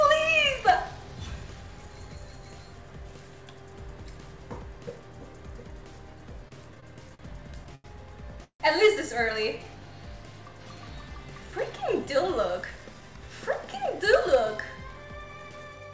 At least this early. Freaking do look. Freaking do look.